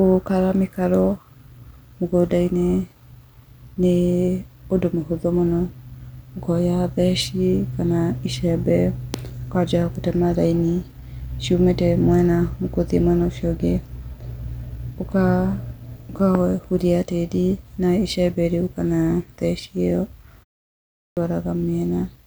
Gũkara mĩkaro mũgũnda-inĩ nĩ ũndũ mũhũthũ mũno, ũkoya theci kana icembe ũkanjia gũtema raini ciumĩte mwena gũthiĩ mwena ũcio ũngĩ, ũkahuria tĩri na icembe rĩu kana theci ĩyo ũgĩtwaraga mĩena